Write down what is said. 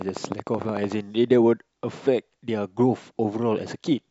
I just slack off ah as in they they would affect their growth overall as a kid